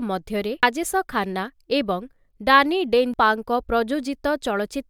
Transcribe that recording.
ମଧ୍ୟରେ ରାଜେଶ ଖାନ୍ନା ଏବଂ ଡାନି ଡେଞ୍ଜୋଙ୍ଗପାଙ୍କ ପ୍ରଯୋଜିତ ଚଳଚ୍ଚିତ୍ର